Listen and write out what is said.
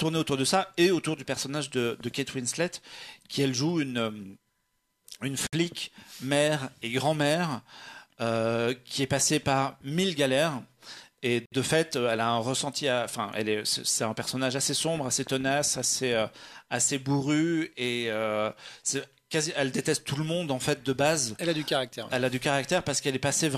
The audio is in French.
tourner autour de ça et autour du personnage de, Kate Winslet qui elle joue une, euh, une flic, mère et grand-mère euh, qui est passée par mille galères. Et de fait, elle a un ressenti, enfin, elle est, c'est un personnage assez sombre, assez tenace, assez, assez bourru, et Quasi, elle déteste tout le monde en fait de base. Elle a du caractère. Elle a du caractère parce qu'elle est passée